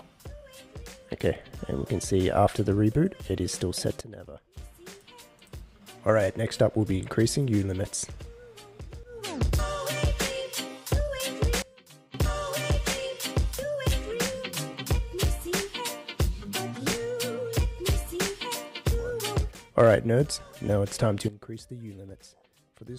Okay, and we can see after the reboot, it is still set to never. Alright, next up we will be increasing ulimits. Alright nerds, now it's time to increase the ulimits. For this